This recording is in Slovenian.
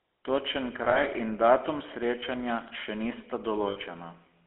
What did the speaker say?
Točen kraj in datum srečanja še nista določena.